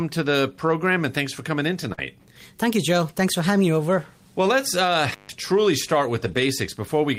to the program and thanks for coming in tonight. Thank you, Joe. Thanks for having me over. Well, let's uh, truly start with the basics before we